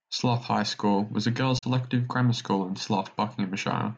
Slough High School was a girls selective grammar school in Slough, Buckinghamshire,